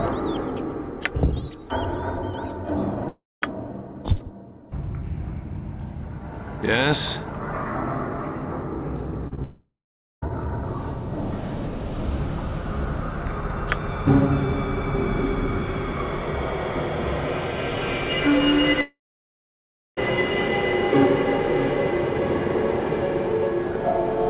Yes?